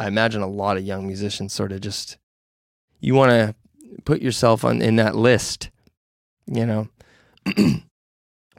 I imagine a lot of young musicians sort of just you want to put yourself on in that list, you know.